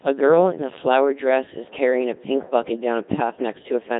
A girl in a flowered dress is carrying a pink bucket down a path next to a